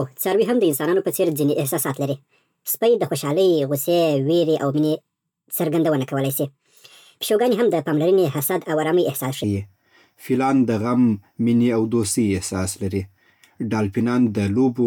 څاروي هم د انسانانو په څېر ځینې احساسات لري. سپي د خوشحالۍ، غوسې، ویرې او مینې څرګندونه کولی سي. پیشوګانې هم د پاملرنې، حسد او ارامۍ احساس ښيي. فیلان د غم، مینې او دوستۍ احساس لري. ډالفينان د لوبو،